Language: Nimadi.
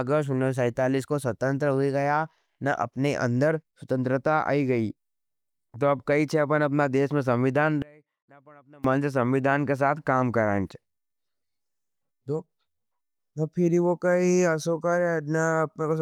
अगर ऊनीस सौ सेंतलीस को स्वतंतर होगी गया। न अपने अंदर स्वतंतरता आई गई तो अब कही थे। अपना देश में संविधान रहे। न अपना अपने मन्ज संविधान का साथ काम करांच दो न फिर ही वो कही असो कर न अपने